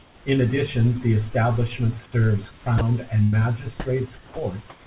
In addition the establishment serves Crown and Magistrates' Courts